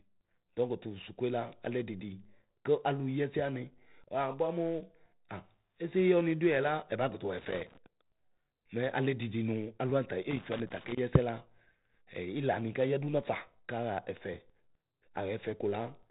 Dɔŋk tu sukuela alɛ didi kʋ aluyiɛsɛani, ɔa buamun a, ɛsɛyi ɔnidu yɛla ɛbskutuɣɛfɛ. Mɛ alɛ didinu aluanita eetsuani taketyiɛsɛ la e ilaani kayɣdu nafa kaɣa ɛfɛ. Aɣɛfɛ kola